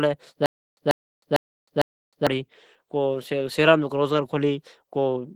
کنی جاڑ پڑی